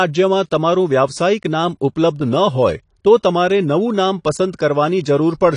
રાજ્યમાં તમારું વ્યાવસાયિક નામ ઉપલબ્ધ ન હોય તો, તમારે નવું નામ પસંદ કરવાની જરૂર